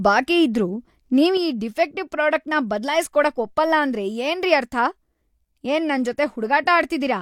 ಬಾಕಿಯಿದ್ರೂ ನೀವ್ ಈ ಡಿಫೆಕ್ಟಿವ್‌‌ ಪ್ರಾಡಕ್ಟ್‌ನ ಬದ್ಲಾಯ್ಸ್‌ ಕೊಡಕ್‌ ಒಪ್ಪಲ್ಲ ಅಂದ್ರೆ ಏನ್ರೀ ಅರ್ಥ?! ಏನ್‌ ನನ್ಜೊತೆ ಹುಡ್ಗಾಟ ಆಡ್ತಿದೀರ?!